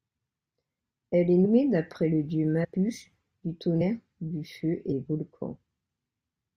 Elle est nommée d'après le dieu mapuche du tonnerre, du feu, et des volcans.